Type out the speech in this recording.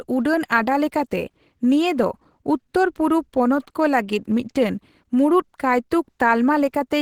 ᱩᱰᱟᱹᱱ ᱟᱰᱟ ᱞᱮᱠᱟᱛᱮ, ᱱᱤᱭᱟᱹ ᱫᱚ ᱩᱛᱛᱟᱹᱨᱼᱯᱩᱨᱩᱵᱽ ᱯᱚᱱᱚᱛ ᱠᱚ ᱞᱟᱹᱜᱤᱫ ᱢᱤᱫᱴᱮᱱ ᱢᱩᱲᱩᱫ ᱠᱟᱹᱭᱛᱩᱠ ᱛᱟᱞᱢᱟ ᱞᱮᱠᱟᱛᱮᱭ